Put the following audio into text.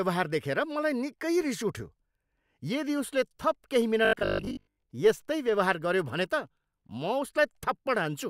व्यवहार देखेर मलाई निकै रिस उठ्यो। यदि उसले थप केही मिनटका लागि यस्तै व्यवहार गऱ्यो भने त म उसलाई थप्पड हान्छु।